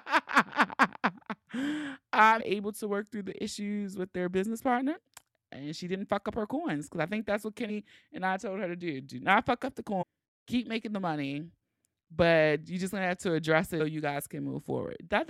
I'm able to work through the issues with their business partner and she didn't fuck up her coins because I think that's what Kenny and I told her to do. Do not fuck up the coins, keep making the money, but you just gonna have to address it you guys can move forward. That